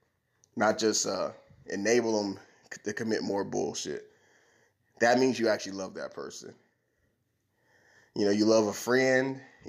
not just uh, enable them to commit more bullshit. That means you actually love that person. You know, you love a friend